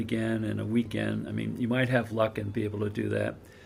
again and a week again. I mean, you might have luck and be able to do that.